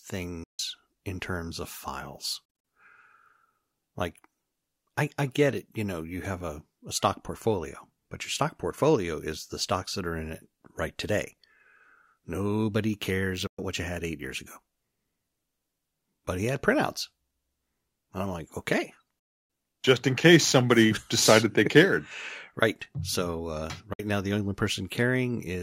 things in terms of files. Like, I, I get it, you know, you have a, a stock portfolio, but your stock portfolio is the stocks that are in it right today. Nobody cares about what you had eight years ago. But he had printouts and I'm like, okay. Just in case somebody decided they cared. Right. So uh, right now, the only person caring